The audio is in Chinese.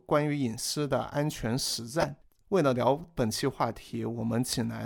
关于隐私的安全实战。为了聊本期话题，我们请来